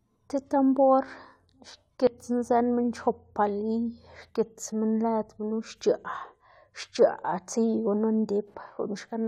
ti tambor xgitsna zën minn chop paliy, xgits minn lëd gunu xc̲h̲aꞌ xc̲h̲aꞌ tsiy gunu ndip, guꞌn xka